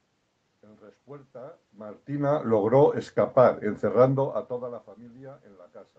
En respuesta, Martina logró escapar, encerrando a toda la familia en la casa.